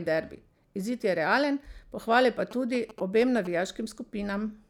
derbi, izid je realen, pohvale pa tudi obem navijaškim skupinam.